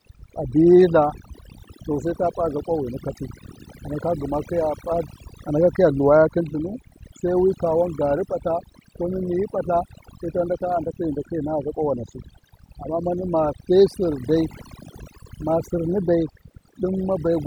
A biyi Ltha, ta sai ta p’a ʒakwawini kati, andaka gma khiya p’a, andaka khiya Lthuwayiya khin Lthunu, Sai wi kawan gaari P’ata, ko m’miyi P’altha, sai ta ndaka a ndakhi ghi nata ʒukuwanasi, amma wani ma dai Sirdaij ma Sirni dai, ɗin mabe